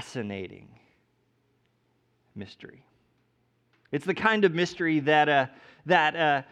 fascinating mystery. It's the kind of mystery that, uh, that uh,